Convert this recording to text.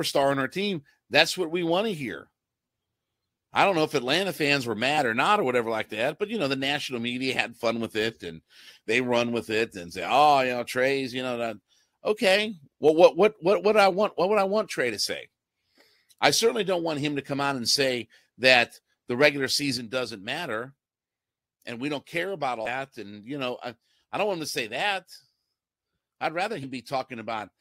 superstar on our team, that's what we want to hear. I don't know if Atlanta fans were mad or not or whatever like that, but you know, the national media had fun with it and they run with it and say, Oh, you know, Trae's, you know, that okay. Well, what what what what I want what would I want Trae to say? I certainly don't want him to come out and say that the regular season doesn't matter and we don't care about all that. And you know, I, I don't want him to say that. I'd rather him be talking about